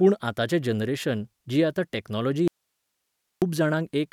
पूण आतांचें जनरेशन, जी आतां टॅक्नॉलॉजी खूब जाणांक एक